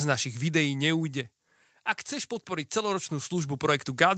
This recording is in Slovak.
našich videí neújde. Ak chceš podporiť celoročnú službu projektu Godzone,